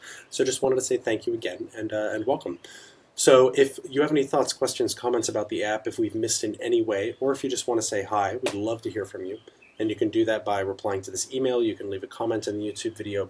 So just wanted to say thank you again and, uh, and welcome. So if you have any thoughts, questions, comments about the app, if we've missed in any way, or if you just want to say hi, we'd love to hear from you. And you can do that by replying to this email. You can leave a comment in the YouTube video